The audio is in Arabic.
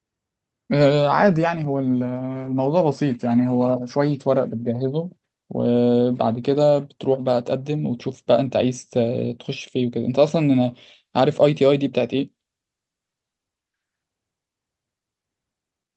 آه عادي يعني هو ال- الموضوع بسيط يعني هو شوية ورق بتجهزه وبعد كده بتروح بقى تقدم وتشوف بقى انت عايز ت- تخش فيه وكده انت اصلا انا عارف اي تي اي دي بتاعت ايه